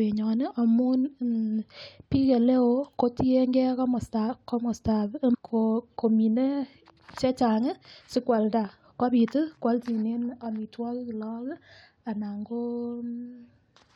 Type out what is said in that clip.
sobenyon nii amun bik oleo kotiyengee komostab komine chechangi sikwalda kopit kwolchinen omitwokik lok kii anan ko